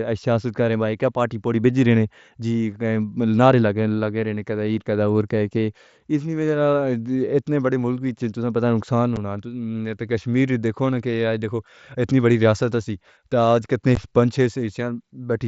سیاست کرں با۔ اک پارٹی پورٹی بجھی ہے۔ جی نعرے لگاؤ لگاؤ رہݨ دا ایہ کدّار دے اِتنی میجر اِتنے وڈے مُلک کوں پتا نقصان ہوݨا۔ تاں کشمیر دیکھو نا کہ اج دیکھو اِتنی وڈی ریاست سی تاں اج کِنّے پنج چھہ حِصّیاں وچ بٹی